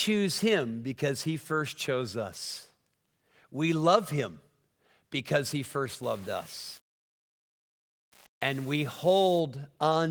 choose him because he first chose us. We love him because he first loved us. And we hold on